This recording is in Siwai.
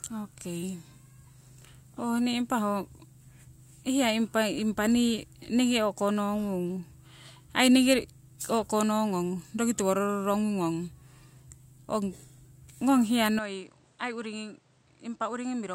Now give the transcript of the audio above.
okei ooh nii impa ho hiya impa, impa nii ningi o'konongung ai ningi o'konongong roki tiwo rorongungong ong ngong hiya noi ai uringi impa uringi miro